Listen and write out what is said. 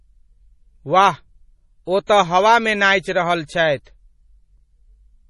वाह, ओ तऽ हवामे नाचि रहल छथि।